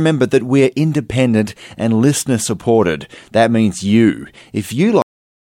remember that we're independent and listener supported. That means you. If you like we